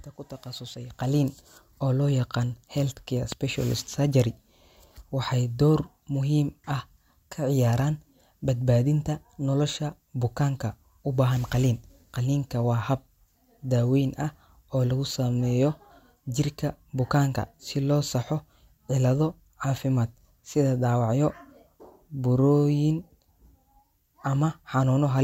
ku taqasusay qaliin oo loo yaqaan heath care specialist surgery waxay door muhiim ah ka ciyaaraan badbaadinta nolosha bukaanka u baahan qaliin ,qaliinka waa hab daweyn ah oo lagu sameeyo jirka bukaanka si loo saxo cilado caafimaad sida dhaawacyo, buuroyin ama xanuuno